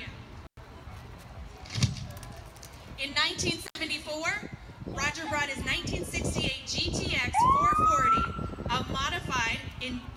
In 1974, Roger brought his 1968 GTX in